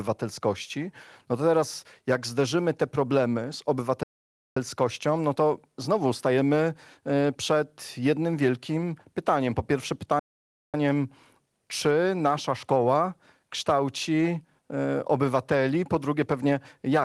obywatelskości. No to teraz, jak zderzymy te problemy z obywatelskością, no to znowu stajemy y, przed jednym wielkim pytaniem. Po pierwsze, pytaniem, czy nasza szkoła kształci y, obywateli, po drugie pewnie jak